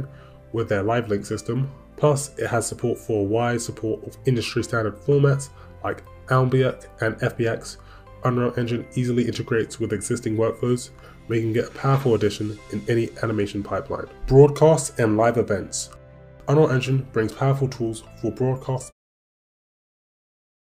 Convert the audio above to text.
with their LiveLink system. Plus, it has support for wide support of industry standard formats like Alembic and FBX. Unreal Engine easily integrates with existing workflows, making it a powerful addition in any animation pipeline. Broadcasts and live events. Unreal Engine brings powerful tools for broadcasts and live events, enabling